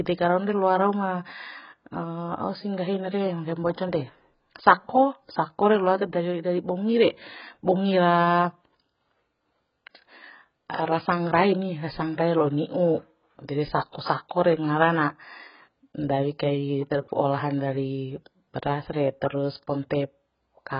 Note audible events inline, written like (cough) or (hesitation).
deka raun re loa rau ma (hesitation) ausi nggahin na re nggahi mbojon re sako sako re loa kai dari dari bongi re bongi ra (hesitation) (noise) ra sangrai ni ra sangrai la'o ni'u (noise) ede re sako sako re ngara na ndawi kai (unintelligible) olahan dari beras re terus ponte